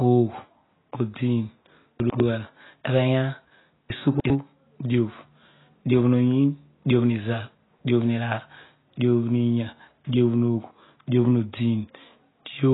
as'h, odiin, odual, abhiya esugho, diabh, diabh hoyrin, diabh in zal, diabhuiraar, diabhhiya, diabhnagh, diabhhodin,